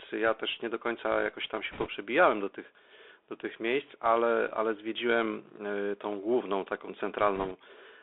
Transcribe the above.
ja też nie do końca jakoś tam się poprzebijałem do tych do tych miejsc, ale, ale zwiedziłem y, tą główną, taką centralną